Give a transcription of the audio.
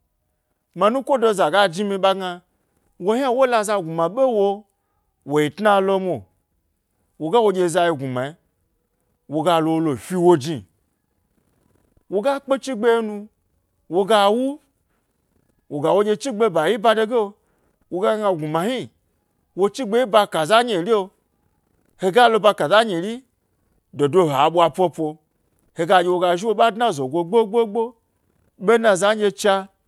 mi anu ko do za ga jnimi ɓa gna wo hna wo la za gnuma ɓe wo wo yi tna lo mwo, woga wo ɗye eza yi gurema wogolo wolo fi wo jni. Woga kpe chigbe yenu, woga wu woga wo ɗye chigbe ba yi badege'o woga gna gnuma hni wo chi gbe yi'ɓa kazanyi rio hega lo ba ka zanyi ri dodo ha ɓwa popo, hega ɗye woga zhi wo ba dna zogo gbogbo gbo, ɓena zan cha.